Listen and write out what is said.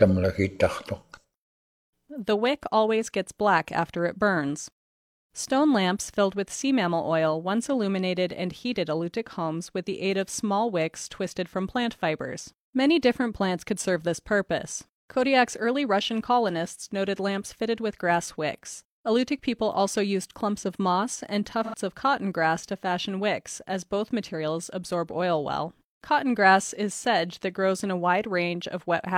tahtok. The wick always gets black after it burns. Stone lamps filled with sea mammal oil once illuminated and heated Alutiiq homes with the aid of small wicks twisted from plant fibers. Many different plants could serve this purpose. Kodiak's early Russian colonists noted lamps fitted with grass wicks. Alutiiq people also used clumps of moss and tufts of cotton grass to fashion wicks, as both materials absorb oil well. Cotton grass is sedge that grows in a wide range of wet